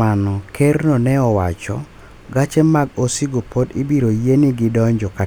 kamano, ker no ne owacho gache mag osigo pod ibiro yien gi donjo